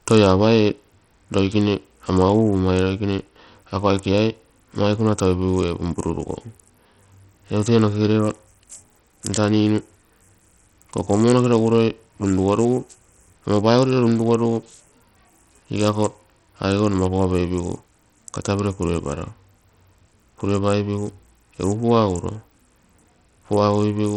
toi apai ee loikene ama uma. Ee loikene ako punpurunugom. Egu tee nokegerego nta ninu kokomo noke roguroi runrugorugu, amapaigu nro runrugorugu iga ko aigou numakuga peigu carterbell kureparo, kunpaipigu, egu puaguro, puaguipigu